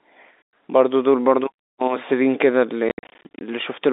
برضو دول برضو ممثلين كده اللي ايه اللي شفت لهم